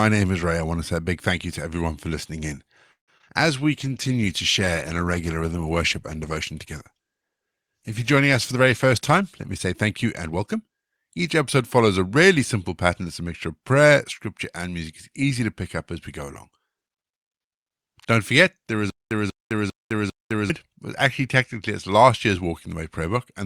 name is Ray. I want to say a big thank you to everyone for listening in as we continue to share in a regular rhythm of worship and devotion together. If you're joining us for the very first time, let me say thank you and welcome. Each episode follows a really simple pattern. It's a mixture of prayer, scripture, and music. It's easy to pick up as we go along. Don't forget, there is Actually, technically, it's last year's Walking the Way prayer book, and